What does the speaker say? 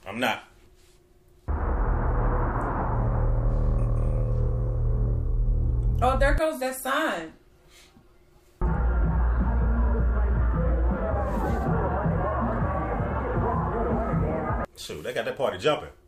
I'm not. Oh, there goes that sign. Shoot, they got that party jumping.